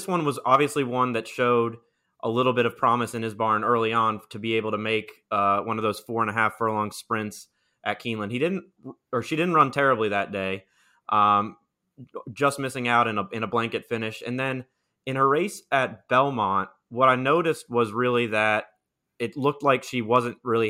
one was obviously one that showed a little bit of promise in his barn early on to be able to make uh, one of those four and a half furlong sprints at Keeneland. He didn't, or she didn't run terribly that day, um, just missing out in a in a blanket finish. And then in her race at Belmont, what I noticed was really that it looked like she wasn't really